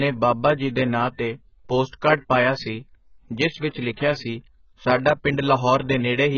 ਨੇ ਬਾਬਾ ਜੀ ਦੇ ਨਾਂ ਤੇ ਪੋਸਟਕਾਰਡ ਪਾਇਆ ਸੀ ਜਿਸ ਵਿੱਚ ਲਿਖਿਆ ਸੀ ਸਾਡਾ ਪਿੰਡ ਲਾਹੌਰ ਦੇ ਨੇੜੇ